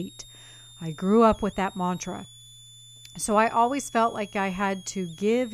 I grew up with that mantra. So I always felt like I had to give,